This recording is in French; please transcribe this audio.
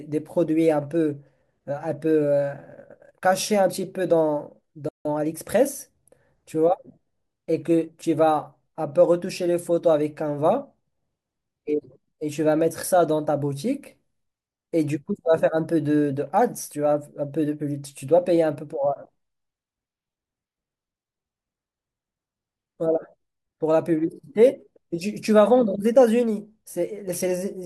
des produits un peu, euh, un peu euh, cachés un petit peu dans, dans AliExpress, tu vois, et que tu vas un peu retoucher les photos avec Canva et, et tu vas mettre ça dans ta boutique. Et du coup, tu vas faire un peu de, de ads, tu vois, un peu de publicité. Tu dois payer un peu pour. euh, pour la publicité. Et tu, tu vas vendre aux États-Unis. C'est c'est les,